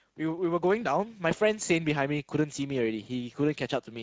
we were we were going down my friend Sein behind me couldn't see me already he couldn't catch up to me